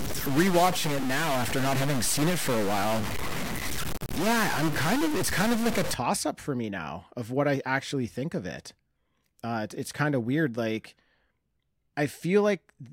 rewatching it now after not having seen it for a while, yeah, I'm kind of it's kind of like a toss up for me now of what I actually think of it. Uh, it, it's kind of weird. Like, I feel like